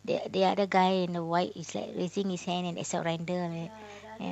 the the other guy in the white he's like raising his hand in a surrender like that